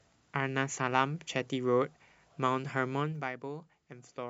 Arnasalam Chetty Road Mount Hermon Bible and Flora